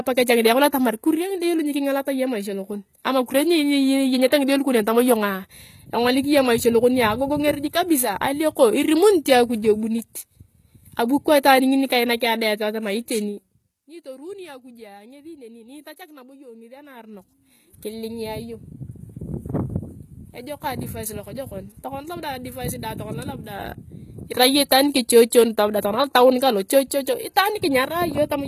apakech angide kangulu hatamar, kurira ngide le nyikingalata iyong emaisha lokon. Ama kuria ni iyenyete ngide lukon tama iyongea ingolik iyong emaisha lokonia agogongea jik kabisa alioko irimurit akuj ebunit. abu kwa itaan ngini kainak ayong deng etau atama iteni ni itoruni akujua ngesi neni nitachak nabo iyong ngesi anarunok kilingia iyong. ejok advice lokojon, tokona labda advice dae tokona labda irai iyong itaan nikechechion labda labda advice dae tokona labda irai iyong itaan nijechechion labda tokona alotaun kalo, choo! Choo! Choo! Itaan ni kinyarae iyong tama